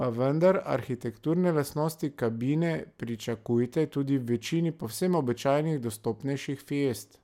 Pa vendar, arhitekturne lastnosti kabine pričakujte tudi v večini povsem običajnih, dostopnejših fiest.